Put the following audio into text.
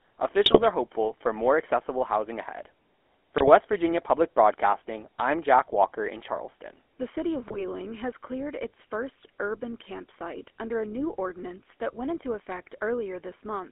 officials are hopeful for more accessible housing ahead. For West Virginia Public Broadcasting, I'm Jack Walker in Charleston. The city of Wheeling has cleared its first urban campsite under a new ordinance that went into effect earlier this month.